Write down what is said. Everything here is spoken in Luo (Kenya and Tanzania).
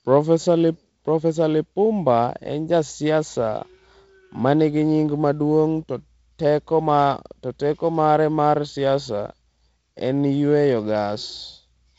Profesa Lipumba en ja siasa manigi nying maduong' to teko mare mar siasa en 'yweyo gas'.